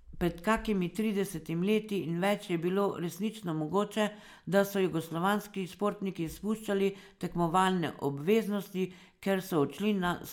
Pred kakimi tridesetimi leti in več je bilo resnično mogoče, da so jugoslovanski športniki izpuščali tekmovalne obveznosti, ker so odšli na